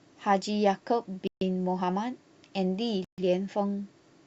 Haji Ya'Acob Bin Mohamed and Li Lienfung